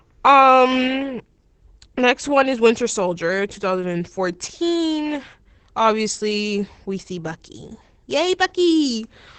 Um, next one is Winter Soldier, 2014. Obviously, we see Bucky. Yay, Bucky!